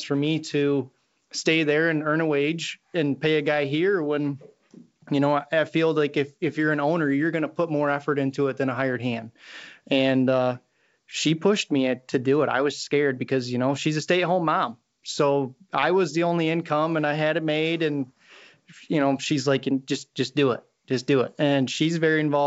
for me to stay there and earn a wage and pay a guy here when, you know, I, I feel like if, if you're an owner, you're going to put more effort into it than a hired hand. And, uh, she pushed me to do it. I was scared because, you know, she's a stay at home mom. So I was the only income and I had it made. And, you know, she's like, just, just do it, just do it. And she's very involved